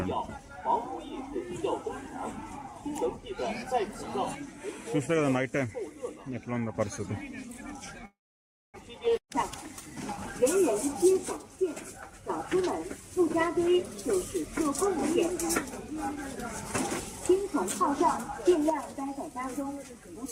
రండి చూస్తే కదా నైట్ టైం ఎట్లా ఉందో పరిస్థితి